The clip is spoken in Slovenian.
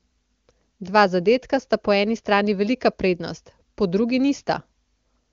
Dva zadetka sta po eni strani velika prednost, po drugi nista.